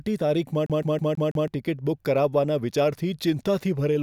ખોટી તારીખ માટે ટિકિટ બુક કરાવવાના વિચારથી ચિંતાથી ભરેલો